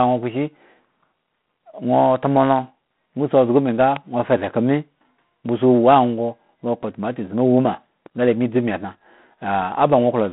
nwo kposhi nwo tmo lo nga si zga ubmi nga nwo fa sekhpa me ba si wu ango nga kpo tomotus wu ma nga le bmi dzu ubmi tna a ba nwo klo